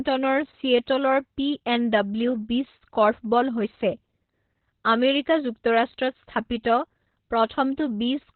ৱাশ্বিংটনৰ চিয়েটলৰ PNW. Beach korfball হৈছে আমেৰিকা যুক্তৰাষ্ট্ৰত স্থাপিত প্ৰথমটো বিচ